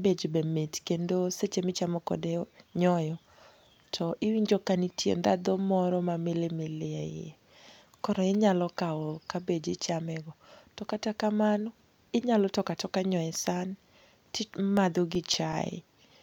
kabich be mit, kendo sechemichamo kode nyoyo to iwinjoka nitie ndhadhu moro mamili mili yie yie. Koro inyalo kawo kabich ichamego. To kata kamano, inyalo toka toka nyoyo e san ti matho gi chae,